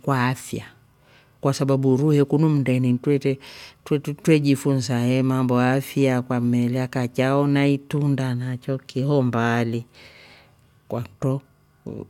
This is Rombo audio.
kwa afya. kwa sababu uruhu he kunu mndeni twretre. twre jifunsa he mambo a afya kwammela kachao na itunda na choki hoombaali kwakutro